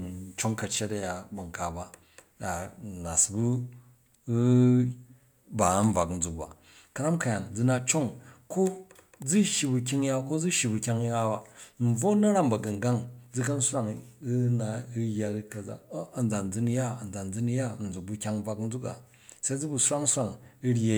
cong ka̱ccet a̱ya ba̱n ka ba, da n su bu ba an bvak nzuk ba, ka̱ram ka̱yaan zu na cong ko gu shyi ba̱ kyung ya ko zu shyiba̱ kyung ya ba, n bvwo na̱ram ba̱gangang zu kan swrang u̱ naai u̱ yya di ka̱za uyya a̱nzan za na̱ ya a̱nzan za nu̱ ya nzuk bu̱ kyang nbvak zuka, sai zu bu̱ swrang u̱ swrang u̱ ryyi